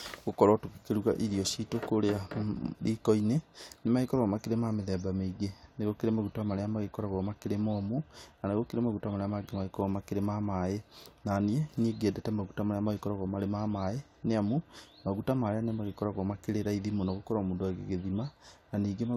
gũkorwe tũkĩruga irio citũ kũrĩa rikoinĩ nĩmagĩkoragwo makĩrĩ ma mĩthemba mĩĩngĩ, nĩgũkĩrĩ maguta marĩa ma magĩkoragwa makĩrĩ momũ, na nĩkũrĩ na maguta marĩa makoragwo ma maĩ, naniĩ, nĩnyendete maguta marĩa magĩkoragwa marĩ ma maĩ niamu maguta marĩa magĩkoragwa makĩrĩ raithi mũno gũkĩrĩ mũndũ agĩthima na ningĩ